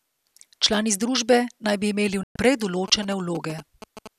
Člani združbe naj bi imeli vnaprej določene vloge.